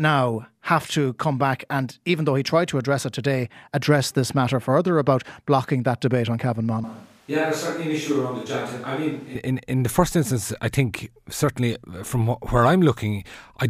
now have to come back and, even though he tried to address it today, address this matter further about blocking that debate on Kevin Monaghan? Yeah, there's certainly an issue around the Janton. I mean, in, in, in, the first instance, I think, certainly uh, from wh- where I'm looking, I